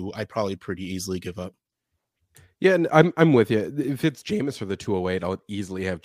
I'd probably pretty easily give up. Yeah, and I'm I'm with you. If it's Jameis for the 208, I'll easily have